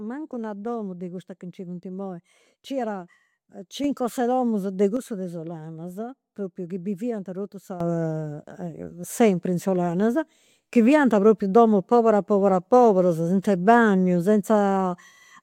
mancu una domu de custas chi nci funt imoi. Nc'iat cincu o ses domus de cussus de Solanas, propriu chi biviant totu sempri in Solanas, chi fiant propriu domus poberas poberas poberas, senz'e bagnu, senz'e